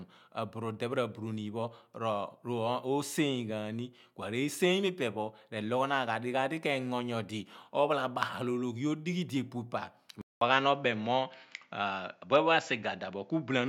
aburu de pho ra buruniin pho rooseeyn ghaani. Iseeny pho ipe pho reloghoonaan ghan nyodi dighaagh di kengo nyodi ophala baalologhi odi ghi idi epu pa mi ra wa ghan obem mo ḇue pho asighada pho ku bulanaam